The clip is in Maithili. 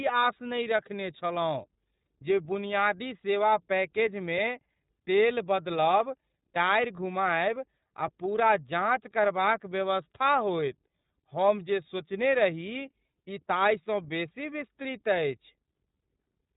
आश नै रखने छलहुँ जे बुनियादी सेवा पैकेजमे तेल बदलब, टायर घुमायब आ पूरा जाञ्च करबाक व्यवस्था होयत। हम जे सोचने रही ई ताहिसँ बेसी विस्तृत अछि!